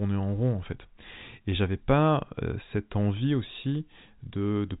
en rond, en fait. Et j'avais pas euh, cette envie aussi de,